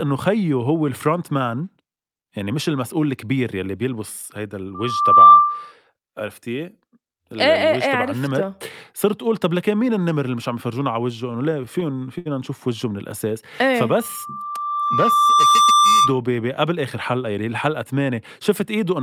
انه خيه هو الفرونت مان يعني مش المسؤول الكبير يلي بيلبس هيدا الوجه تبع عرفتي ايه ايه, إيه، تبع النمر صرت اقول طب لكان مين النمر اللي مش عم يفرجونا على وجهه انه لا فين فينا نشوف وجهه من الاساس ايه. فبس بس شفت ايده قبل اخر حلقه يلي يعني الحلقه 8 شفت ايده